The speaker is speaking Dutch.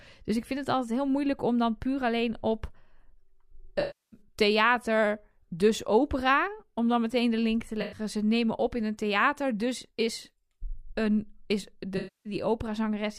Dus ik vind het altijd heel moeilijk om dan puur alleen op theater, dus opera, om dan meteen de link te leggen. Ze nemen op in een theater, dus is een is die operazangeres